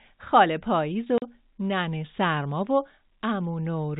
خاله پاییز و نن سرما و و